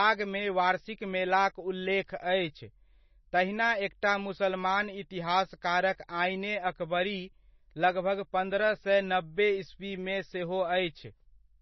प्रयागमे वार्षिक मेलाक उल्लेख अछि, तहिना एकटा मुसलमान इतिहासकारक आइन ए अकबरी, लगभग पन्द्रह सए नब्बे ईस्वीमे सेहो अछि।